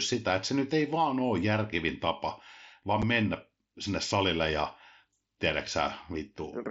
sitä, että se nyt ei vaan ole järkevin tapa, vaan mennä sinne salille ja tiedäksä, vittu,